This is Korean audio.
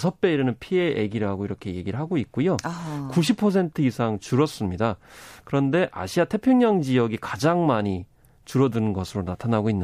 5배 이르는 피해액이라고 이렇게 얘기를 하고 있고요. 아하. 90% 이상 줄었습니다. 그런데 아시아 태평양 지역이 가장 많이 줄어드는 것으로 나타나고